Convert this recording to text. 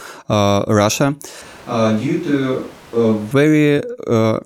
uh, Russia uh, due to a very uh,